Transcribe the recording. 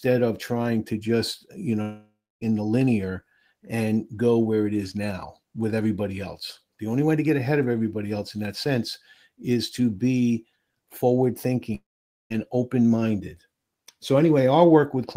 of trying to just you know in the linear and go where it is now with everybody else the only way to get ahead of everybody else in that sense is to be forward thinking and open minded so anyway our work with